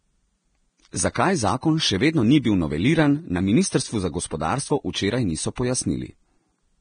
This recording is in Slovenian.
Zakaj zakon še vedno ni bil noveliran, na ministrstvu za gospodarstvo včeraj niso pojasnili.